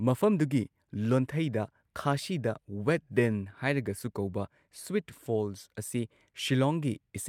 ꯃꯐꯝꯗꯨꯒꯤ ꯂꯣꯟꯊꯩꯗ ꯈꯥꯁꯤꯗ ꯋꯦꯠꯗꯦꯟ ꯍꯥꯏꯔꯒꯁꯨ ꯀꯧꯕ ꯁ꯭ꯋꯤꯠ ꯐꯣꯜꯁ ꯑꯁꯤ ꯁꯤꯂꯣꯡꯒꯤ